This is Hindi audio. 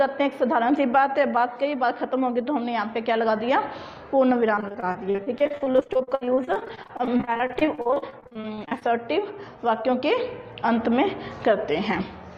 जाते हैं एक साधारण सी बात है बात कई बार ख़त्म होगी तो हमने यहाँ पे क्या लगा दिया पूर्ण विराम लगा दिया ठीक है फुल स्टॉप का यूज़ इम्पेरेटिव um, और असर्टिव um, वाक्यों के अंत में करते हैं